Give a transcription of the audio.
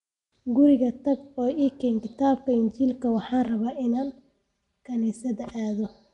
Guriga tag oo ii keen kitabka injilka ,waxaan rabaa inaan kaniisad aado